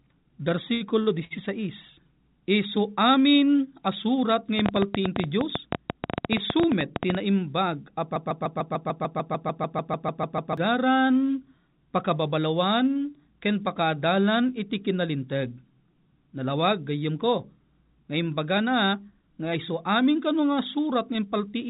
versikulo 16, Isu amin asurat ng impalting ti Diyos, isumet tinaimbag pakatinggaran, pakababalawan, ken pakadalan iti kinalintag. Nalawag, gayem ko, ngayon baga na, nga iso amin kanu nga surat ng impaltiing